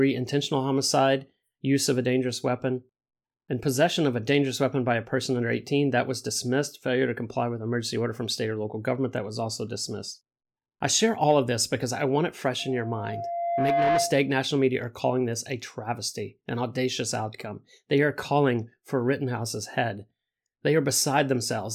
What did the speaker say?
intentional homicide, use of a dangerous weapon, and possession of a dangerous weapon by a person under 18, that was dismissed. Failure to comply with emergency order from state or local government, that was also dismissed. I share all of this because I want it fresh in your mind. Make no mistake, national media are calling this a travesty, an audacious outcome. They are calling for Rittenhouse's head. They are beside themselves.